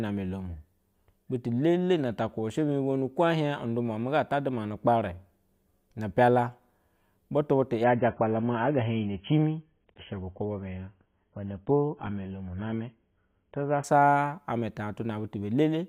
na ame olumu butu lele na ta kube shi linya ko ehie ndumua muga ata duma nu kpare, ma ye butu butu iya je aga heini cirni she bu kube bimya wene po ume olumu name tajasa ama tuna lele